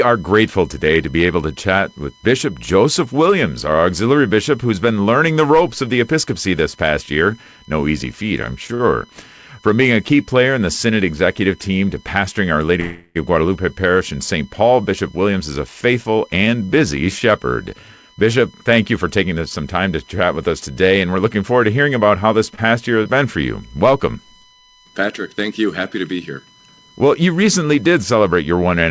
are grateful today to be able to chat with Bishop Joseph Williams, our auxiliary bishop who's been learning the ropes of the episcopacy this past year. No easy feat, I'm sure. From being a key player in the Synod executive team to pastoring Our Lady of Guadalupe Parish in St. Paul, Bishop Williams is a faithful and busy shepherd. Bishop, thank you for taking this, some time to chat with us today, and we're looking forward to hearing about how this past year has been for you. Welcome. Patrick, thank you. Happy to be here. Well, you recently did celebrate your one